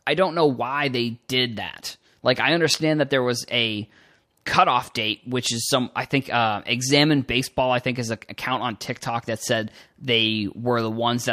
I don't know why they did that. Like, I understand that there was a cutoff date, which is some, I think, uh, Examine Baseball, I think, is an account on TikTok that said they were the ones that